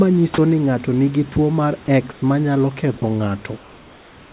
ma nyiso ni ng’ato nigi tuwo mar X ma nyalo ketho ng’ato?